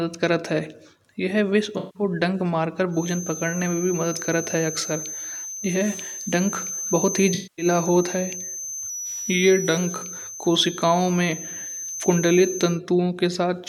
मदद करत है। यहा विष डंक मारकर भोंजन पकड़ने मं भी मदद करत है। यहा डंक बहुत ही जहरीला होत है। ये डंक कोशिकायो मा कुंडलितांतो के साथ